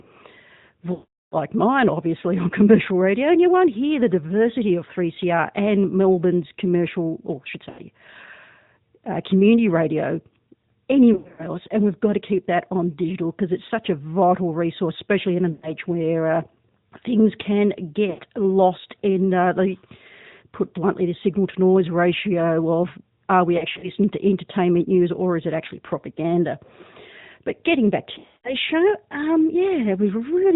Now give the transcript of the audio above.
voices like mine, obviously, on commercial radio, and you won't hear the diversity of 3CR and Melbourne's commercial, or I should say, uh, community radio anywhere else. And we've got to keep that on digital because it's such a vital resource, especially in an age where. Uh, things can get lost in uh, the, put bluntly, the signal to noise ratio of are we actually listening to entertainment news or is it actually propaganda? But getting back to today's show, um, yeah, it was a really